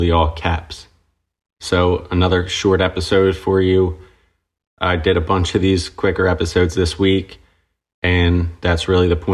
all caps. So, another short episode for you. I did a bunch of these quicker episodes this week, and that's really the point.